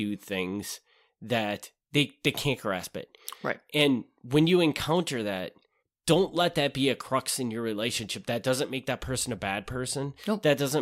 do things that they they can't grasp it. Right. And when you encounter that, don't let that be a crux in your relationship. That doesn't make that person a bad person. Nope. That doesn't